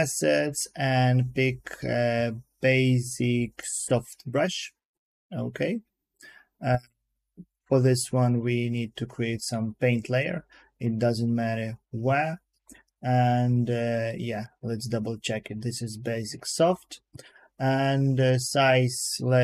assets and pick a basic soft brush. Okay. Uh, for this one, we need to create some paint layer. It doesn't matter where. And uh, yeah, let's double check it. This is basic soft and uh, size, let